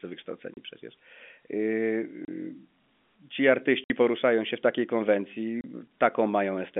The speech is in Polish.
wykształceni przecież, yy, ci artyści poruszają się w takiej konwencji, taką mają